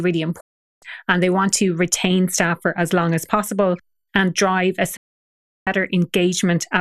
really important and they want to retain staff for as long as possible and drive a sense better engagement